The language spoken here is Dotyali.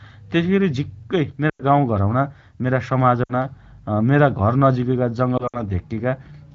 तेसइ अरि झिक्कै मेरा गाउँ घरम्णा, मेरा समाजम्णा अँ मेरा घर नजिककैका जङ्गलमणा धेक्किने